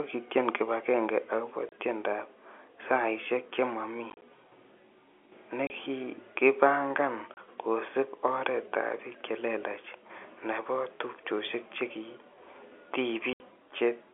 kokitien kibagenge agobo tiendab saisiek che momi nekikipangan kosiib oretab bik chelelach nebo tupchosiek che tibiik che